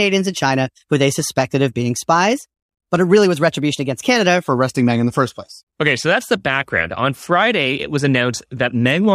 Canadians in China who they suspected of being spies. But it really was retribution against Canada for arresting Meng in the first place. Okay, so that's the background. On Friday, it was announced that Meng